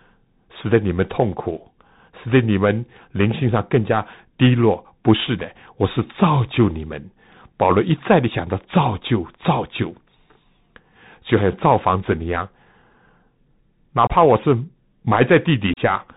使得你们痛苦，使得你们灵性上更加低落。不是的，我是造就你们。”保罗一再的想到造就，造就，就还像造房子一样，哪怕我是。埋在地底下，